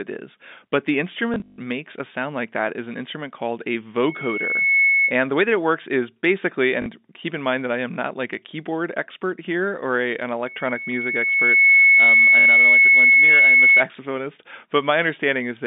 it is. But the instrument that makes a sound like that is an instrument called a vocoder. And the way that it works is basically, and keep in mind that I am not like a keyboard expert here or a, an electronic music expert. Um, I'm not an electrical engineer, I'm a saxophonist. But my understanding is